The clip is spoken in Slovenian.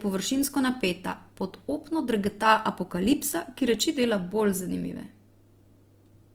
površinsko napeta, pod opno drgeta apokalipsa, ki reči dela bolj zanimive.